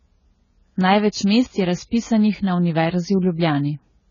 Največ mest je razpisanih na Univerzi v Ljubljani.